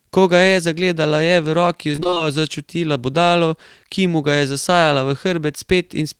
Ko ga je zagledala, je v roki znova začutila bodalo, ki mu ga je zasajala v hrbet, spet in